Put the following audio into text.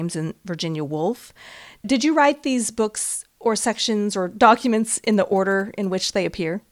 and Virginia Woolf. Did you write these books or sections or documents in the order in which they appear?